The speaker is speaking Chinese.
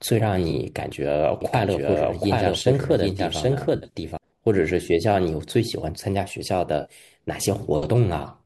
最让你感觉快乐或者是印象深刻的地方呢？或者是学校你最喜欢参加学校的哪些活动啊？